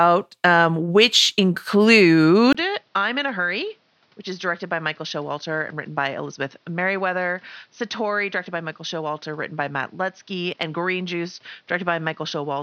um, which include I'm in a hurry which is directed by Michael Showalter and written by Elizabeth Meriwether. Satori, directed by Michael Showalter, written by Matt Lutsky, and Green Juice, directed by Michael Showalter